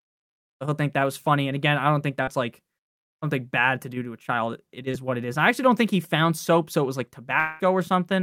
He'll think that was funny. And again, I don't think that's like something bad to do to a child. It is what it is. I actually don't think he found soap, so it was like Tabasco or something.